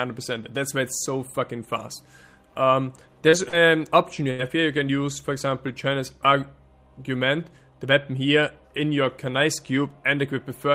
100%. That's why it's so fucking fast. Um, there's an option you have here. You can use, for example, Johanna's argument, the weapon here, in your Kanai's cube and equip a